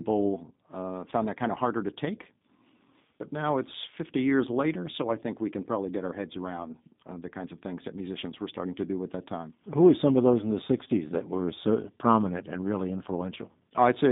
people uh, found that kind of harder to take. But now it's 50 years later, so I think we can probably get our heads around uh, the kinds of things that musicians were starting to do at that time. Who were some of those in the 60s that were so prominent and really influential? I'd say